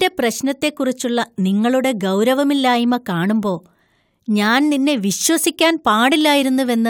പ്രശ്നത്തെക്കുറിച്ചുള്ള നിങ്ങളുടെ ഗൗരവമില്ലായ്മ കാണുമ്പോ ഞാൻ നിന്നെ വിശ്വസിക്കാൻ പാടില്ലായിരുന്നുവെന്ന്